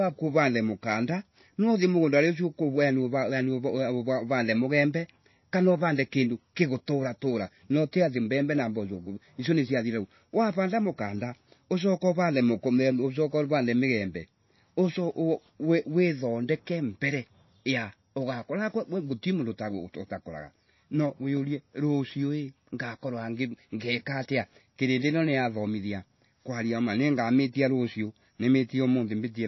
waku uvande mukanda, nwauthi mugundari ucio u- a- u- urande mugembe, kana uvande, kindu kigutarura, no ti ati mbembe na mboso ko icio niathra. waranda mukanda, ucoke urande muko ucoke urande mugembe, uco u withondeke mbere ya ugakura, nau- gut mundu utag utakuraga. No wiurie ruciu I, ngakorwa ngika atya Kirindi ino niathomithia, kworia ma ninga. ningamitia rucio Nimitie umuthi mbitie